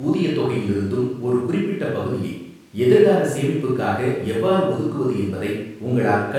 ஊதியத் தொகையிலிருந்தும் ஒரு குறிப்பிட்ட பகுதியை எதிர்கால சேமிப்புக்காக எவ்வாறு ஒதுக்குவது என்பதை உங்களால்